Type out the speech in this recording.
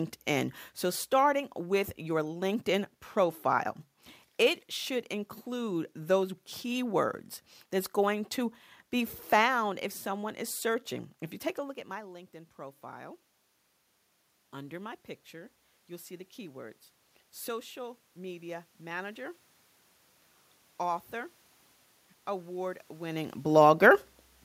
LinkedIn. So, starting with your LinkedIn profile, it should include those keywords that's going to be found if someone is searching. If you take a look at my LinkedIn profile, under my picture, you'll see the keywords social media manager, author, award winning blogger,